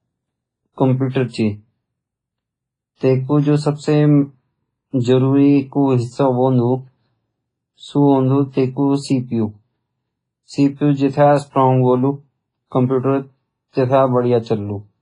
कम्प्युटर छ तै कु जु सबसे जरूरी कु हिस्सा होंद सु होंद तै कु सीपीयू। सीपीयू जथ्यां स्ट्रांग होल कम्प्युटर तथ्यां बडिया चललु।